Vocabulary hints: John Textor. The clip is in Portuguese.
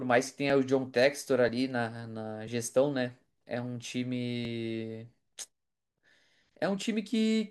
mais que tenha o John Textor ali na, na gestão, né? É um time. É um time que,